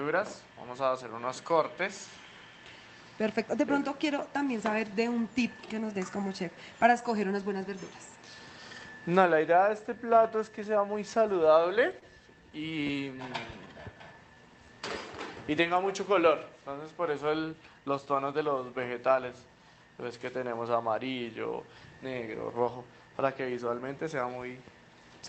verduras. Vamos a hacer unos cortes. Perfecto. De pronto quiero también saber de un tip que nos des como chef para escoger unas buenas verduras. No, la idea de este plato es que sea muy saludable y, y tenga mucho color. Entonces por eso el, los tonos de los vegetales. es pues que tenemos amarillo, negro, rojo, para que visualmente sea muy